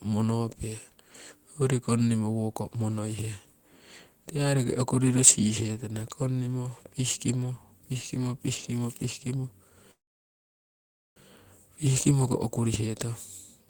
monope hoyori konnimo woko monoihe tii aii roki okuriro sihihe tana konnimo pihkimo, pihkimo, pihkimo, pihkimo pihkimoko okurihe tong.